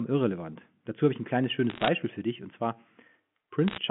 irrelevant. Dazu habe ich ein kleines schönes Beispiel für dich und zwar Prince